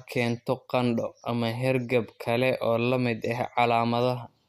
keento qandho ama hargab kale oo la mid ah calaamadaha.